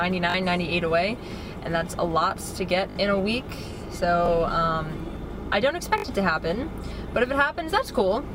99, 98 away and that's a lot to get in a week. So um, I don't expect it to happen, but if it happens, that's cool.